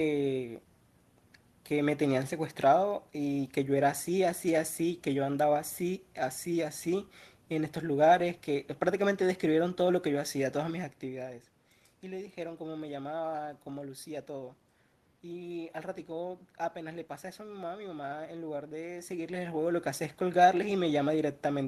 que, que me tenían secuestrado y que yo era así, así, así, que yo andaba así, así, así, en estos lugares, que prácticamente describieron todo lo que yo hacía, todas mis actividades. Y le dijeron cómo me llamaba, cómo lucía todo. Y al ratico apenas le pasa eso a mi mamá, mi mamá en lugar de seguirles el juego lo que hace es colgarles y me llama directamente